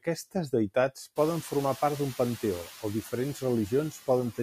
Aquestes deïtats poden formar part d'un panteó, o diferents religions poden